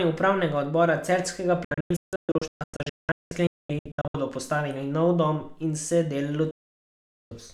upravnega odbora celjskega planinskega društva so že lani sklenili, da bodo postavili nov dom, in se del letos.